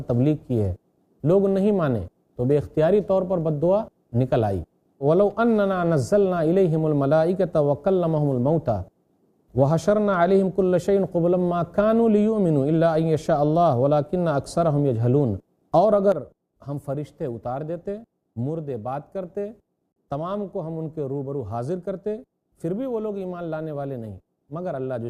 تبلیغ کی ہے لوگ نہیں مانے تو بے اختیاری طور پر بد دعا نکل آئی ولو إِلَيْهِمُ الْمَلَائِكَةَ نا الْمَوْتَى وَحَشَرْنَا عَلَيْهِمْ كُلَّ شَيْءٍ قُبْلًا مَا كَانُوا لِيُؤْمِنُوا إِلَّا شاء يَشَاءَ اللَّهُ وَلَكِنَّ ہم يَجْهَلُونَ اور اگر ہم فرشتے اتار دیتے مردے بات کرتے تمام کو ہم ان کے روبرو حاضر کرتے پھر بھی وہ لوگ ایمان لانے والے نہیں مگر اللہ جو